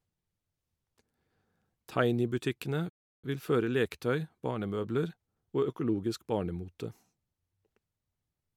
Tiny-butikkene vil føre leketøy, barnemøbler og økologisk barnemote.